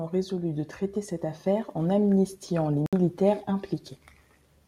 résolut de traiter cette affaire en amnistiant les militaires impliqués.